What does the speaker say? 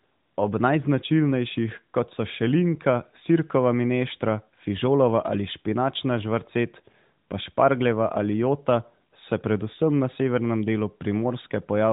Ob najznačilnejših, kot so šelinka, sirkova mineštra, fižolova ali špinačna, žvarcet, pa špargljeva ali jota, se predvsem na severnem delu Primorske